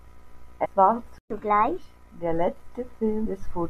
war zugleich der letzte Film des